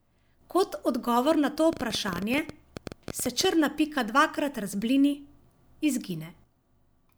Kot odgovor na to vprašanje se črna pika dvakrat razblini, izgine.